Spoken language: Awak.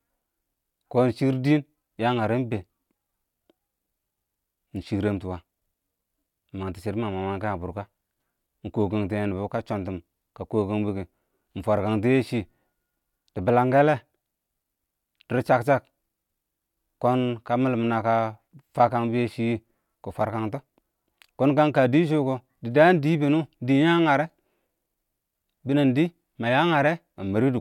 kɔ ɪng shɪr dɪɪn, yəən ngərɛ ɪng bɛɛn mɪ shɪrɛn tɔ mɪ məng shɪdɔ mə məng kɛ ə bʊrkən mɪ kɔkəngtɪn yɛ nɪbɔ kə shɔntɪn kə kɔ kəng bʊ kɛ mɪ fwər kəngtɔ yɛ shɪ dɪ bɪləng kɛ lɛ, dɪɪr sək sək kɔn ɪng mɪ lɪmləng kə fəkəngbʊ yɛ shɪ kʊ fwərkəntɔ kɔn kə ɪng dɪshʊ wʊ kɔ dɪ dəən dɪ bɪnʊ ɪng dɪ yəəm ngərɛ, bɪnɛn dɪ mə yə ɪng nyərɛ mə mərɪ dɪ